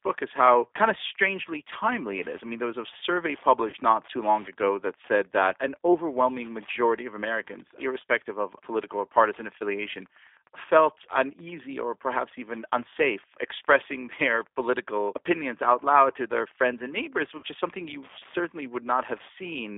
book is how kind of strangely timely it is. I mean, there was a survey published not too long ago that said that an overwhelming majority of Americans, irrespective of political or partisan affiliation, felt uneasy or perhaps even unsafe expressing their political opinions out loud to their friends and neighbors, which is something you certainly would not have seen